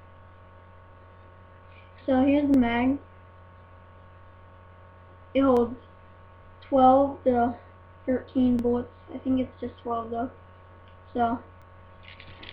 So here's the mag. It holds 12 to 13 bullets. I think it's just 12 though. So